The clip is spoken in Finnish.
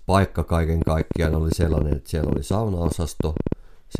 paikka kaiken kaikkiaan oli sellainen, että siellä oli saunaosasto,